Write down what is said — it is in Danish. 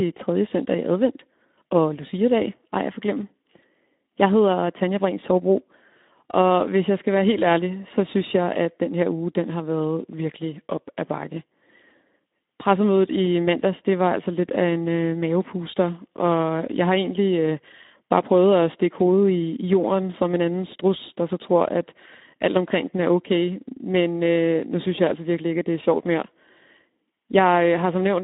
tredje søndag i advent og Lucia-dag, ej jeg forglemme. Jeg hedder Tanja Brink Sovbro, og hvis jeg skal være helt ærlig, så synes jeg, at den her uge den har været virkelig op ad bakke. Pressemødet i mandags, det var altså lidt af en øh, mavepuster, og jeg har egentlig øh, bare prøvet at stikke hovedet i, i jorden som en anden strus, der så tror, at alt omkring den er okay, men øh, nu synes jeg altså virkelig ikke, at det er sjovt mere – jeg øh, har som nævnt